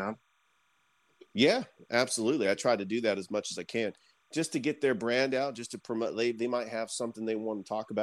know. Yeah, absolutely. I try to do that as much as I can just to get their brand out, just to promote they they might have something they want to talk